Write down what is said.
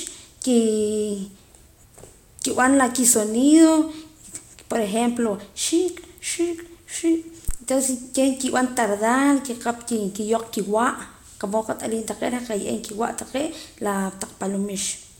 que kib'an la kisonido por ejemplo xiik' xiik' xiik' tonces keh kib'an tardar kikaap kiyooq kiwa' qa mood qat'aliim taqee' reh kaye'eem kiwa' taqee' la taq paloomix.